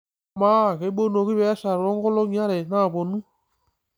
amaa keibonuoki peesha toonkolong'i are naapuonu